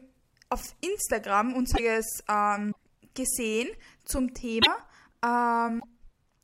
auf Instagram und sonstiges ähm, gesehen zum Thema. Ähm,